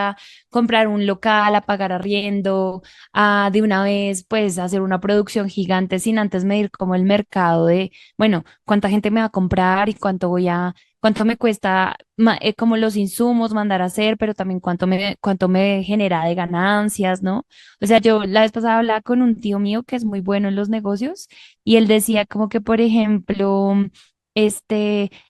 comprar un local, a pagar arriendo, a de una vez, pues, hacer una producción gigante sin antes medir como el mercado de, bueno, cuánta gente me va a comprar y cuánto voy a cuánto me cuesta ma- eh, como los insumos mandar a hacer, pero también cuánto me, cuánto me genera de ganancias, ¿no? O sea, yo la vez pasada hablaba con un tío mío que es muy bueno en los negocios y él decía como que, por ejemplo, mm, este,